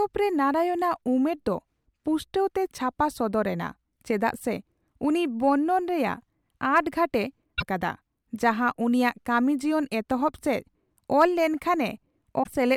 ᱨᱮ ᱱᱟᱨᱟᱭᱚᱱᱟᱜ ᱩᱢᱟᱹᱨ ᱫᱚ ᱯᱩᱥᱴᱟᱹᱣ ᱛᱮ ᱪᱷᱟᱯᱟ ᱥᱚᱫᱚᱨᱮᱱᱟ ᱪᱮᱫᱟᱜ ᱥᱮ ᱩᱱᱤ ᱵᱚᱨᱱᱚᱱ ᱨᱮᱭᱟᱜ ᱟᱸᱴᱼᱜᱷᱟᱴᱼᱮ ᱩᱴᱩᱣᱟᱠᱟᱫᱟ, ᱡᱟᱸᱦᱟ ᱩᱱᱤᱭᱟᱜ ᱠᱟᱹᱢᱤ ᱡᱤᱭᱚᱱ ᱮᱛᱚᱦᱚᱯ ᱥᱮᱪ ᱚᱞ ᱞᱮᱱᱠᱷᱟᱱᱼᱮ ᱥᱮᱞᱮᱛ